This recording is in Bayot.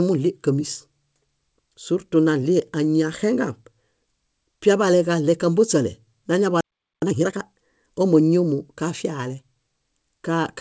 nimuɭe kámis. Súrtu naɭie áñi axengaom, piaḃaleġaɭe ġambaśale, nañaḃanahiẽraka ámañiomu kafiale,